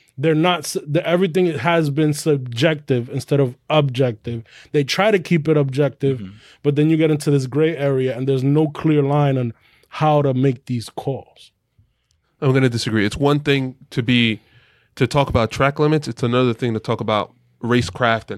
they're not the, everything has been subjective instead of objective. They try to keep it objective, mm-hmm. but then you get into this gray area and there's no clear line on how to make these calls. I'm going to disagree. It's one thing to be to talk about track limits. It's another thing to talk about racecraft and